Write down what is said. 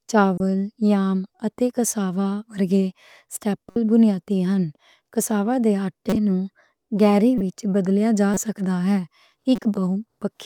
چاول، یام اتے کساوا ورگے سٹیپل بُنیادی ہن۔ کساوا دے آٹے نُوں گیری وچ بدلیا جا سکدا ہے اک بہُت پَکّی